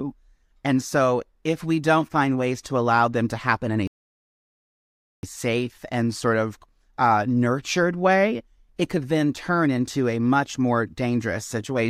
And so if we don't find ways to allow them to happen in a safe and sort of uh, nurtured way, it could then turn into a much more dangerous situation